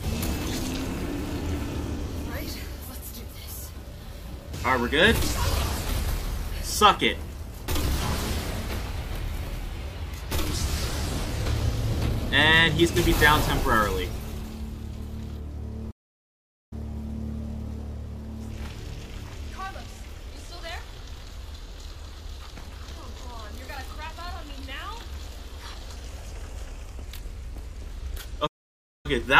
Alright, we're good. Suck it. he's going to be down temporarily. Carlos, you still there? Come on, you're gonna crap out on me now? Okay,